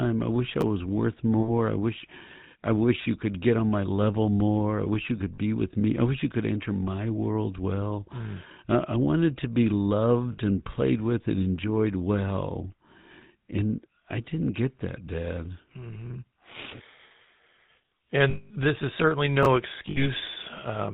I wish I was worth more. I wish I wish you could get on my level more. I wish you could be with me. I wish you could enter my world well. Mm. Uh, I wanted to be loved and played with and enjoyed well. And I didn't get that, Dad. Mm-hmm. And this is certainly no excuse, um,